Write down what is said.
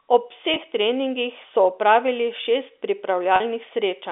Ob vseh treningih so opravili šest pripravljalnih srečanj.